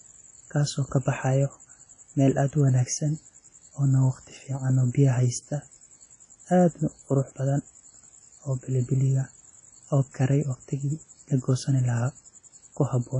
kaso kabaxayoo meel aad u wanagsan oo waqdi fican oo beeya haystah aadna u quuruxabtahn oo pilipili aah oo Karaya waqdika lagosani lahay kihaboon